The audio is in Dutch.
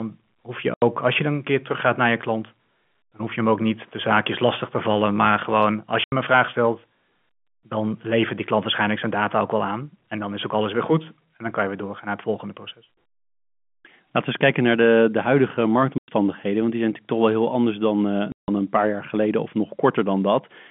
dan hoef je ook, als je dan een keer teruggaat naar je klant, dan hoef je hem ook niet de zaakjes lastig te vallen. Maar gewoon, als je hem een vraag stelt, dan levert die klant waarschijnlijk zijn data ook wel aan. En dan is ook alles weer goed. En dan kan je weer doorgaan naar het volgende proces. Laten we eens kijken naar de, de huidige marktomstandigheden. Want die zijn natuurlijk toch wel heel anders dan, eh, dan een paar jaar geleden of nog korter dan dat.